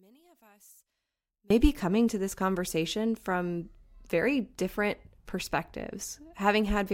many of us may be coming to this conversation from very different perspectives, having had